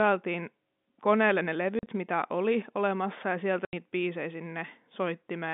ladailtiin koneelle ne levyt, mitä oli olemassa, ja sieltä niitä biisejä sinne soittimeen,